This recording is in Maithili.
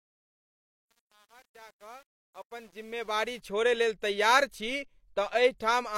जँ अहाँ बाहर जा कऽ अपन जिम्मेवारी छोड़य लेल तैयार छी तँ एहि ठाम